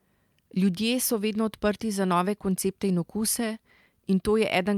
Ljudje so vedno odprti za nove koncepte in okuse, in to je eden